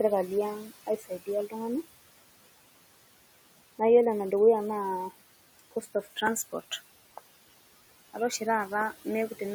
sirkali ang' aisaidia iltunganak, naa iyiolo ene dukuya naa cost of transport .etaa oshi taata tenaa